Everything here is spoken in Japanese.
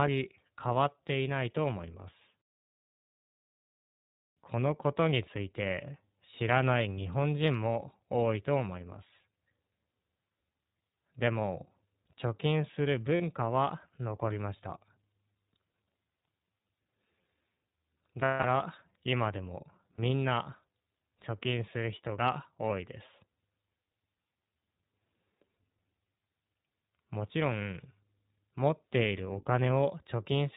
り変わっていないと思います。このことについて知らない日本人も多いと思います。でも、貯金する文化は残りました。だから今でもみんな貯金する人が多いです。もちろん持っているお金を貯金